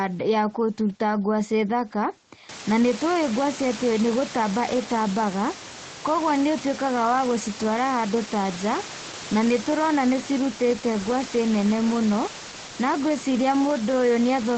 ya kũruta ngwaci thaka, na nĩtuĩ ngwaci atĩ nĩgũtamba ĩtambaga, koguo nĩũtuĩkaga wa gũcitwara handũ ta nja, na nĩtũrona nĩcirutĩte ngwaci nene mũno, na ngwĩciria mũndũ ũyũ nĩathomeire